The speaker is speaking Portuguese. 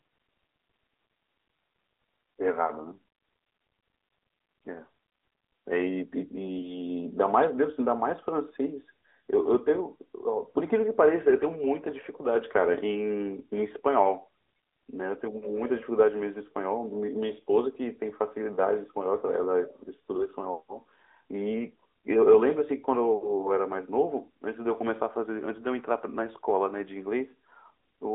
Pesado, né? É. É, E, e, e ainda mais, meu, assim, ainda mais francês. Eu, eu tenho, ó, por incrível que pareça, eu tenho muita dificuldade, cara, em, em espanhol. né? Eu tenho muita dificuldade mesmo em espanhol. Mi- Minha esposa que tem facilidade em espanhol, que ela, ela estuda espanhol. E eu, eu lembro assim que quando eu era mais novo, antes de eu começar a fazer, antes de eu entrar pra- na escola, né, de inglês,